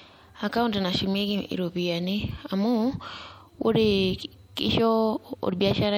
Account nashumieki iropiyiani, amu oree, kisho olbiasharai